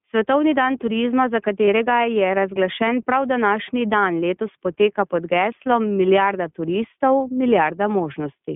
Svetovni dan turizma, za katerega je razglašen prav današnji dan, letos poteka pod geslom Milijarda turistov, milijarda možnosti.